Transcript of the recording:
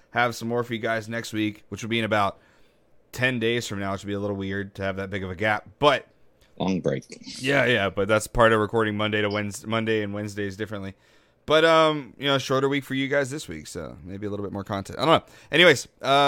have some more for you guys next week, which will be in about 10 days from now, which would be a little weird to have that big of a gap. But long break. Yeah, yeah, but that's part of recording Monday to Wednesday, Monday and Wednesdays differently. But um, you know, shorter week for you guys this week, so maybe a little bit more content. I don't know. Anyways,